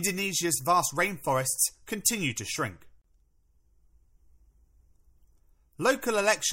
Indonesia's vast rainforests continue to shrink local elections